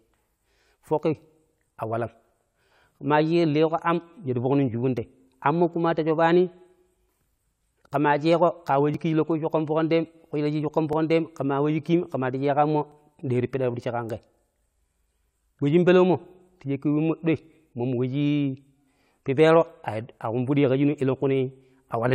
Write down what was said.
Foƙƙi a walam, maa shi liiƙo aam, nshaɗu foƙni nshubun tei aam ƙuma ta shobaani ƙe maa sheeƙo ƙa wa shikki lokaci shi shoƙƙon foƙni teem, lokoci shi shokkon fokni teem kushira shi shokkon foƙni teem' ƙe ma wa shikkiim nɗeero piɗa ti fudi shi ƙan ƙe. We shin pelewuo ta shikki wemmo ɗoi, mommo we shii pipeero aƙumpiɗi ƙa shinu eleƙuni a wala